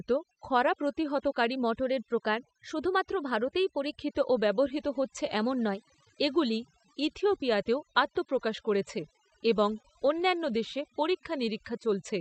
খরা প্রতিহতকারী মটরের প্রকার শুধুমাত্র ভারতেই পরীক্ষিত ও ব্যবহৃত হচ্ছে এমন নয়, এগুলি ইথিওপিয়াতেও আত্মপ্রকাশ করেছে এবং অন্যান্য দেশে পরীক্ষা নিরীক্ষা চলছে।